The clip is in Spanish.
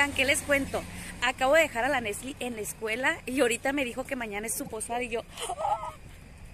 ¿qué les cuento? acabo de dejar a la Nesli en la escuela y ahorita me dijo que mañana es su posada y yo ¡Oh!